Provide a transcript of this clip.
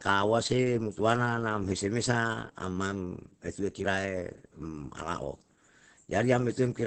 malakawa se mutuwana nam hese me sa, ama etuwe kira'e um ala'o. Jdai yam etuwem kira'e